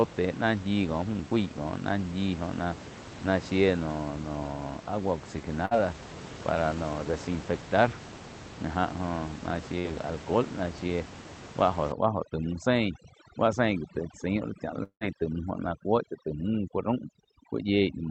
zote náh shii có müh cuaí joh ná shí jo náh shíe noh agua oxigenada para noh desinfectar áh jo na shie alcohol náh shiéh bá jo- bá jo taig mü sein báh sein gi. Taig saiun cha li sein joh náh cuó chá ti müh ku raum joh ná yieh ni muo cau